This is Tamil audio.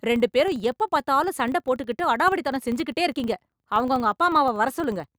ரெண்டு பேரும் எப்பப் பாத்தாலும் சண்டை போட்டுகிட்டு அடாவடித்தனம் செஞ்சுட்டேருக்கீங்க... அவங்கவங்க அப்பாம்மாவ வரசொல்லுங்க.